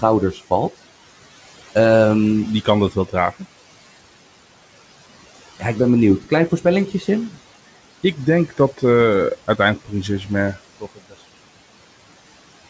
schouders valt. Ehm, Die kan dat wel dragen. Ja, ik ben benieuwd. Klein voorspellingtje sim Ik denk dat uh, uiteindelijk Paris saint toch het best met de druk om kan gaan.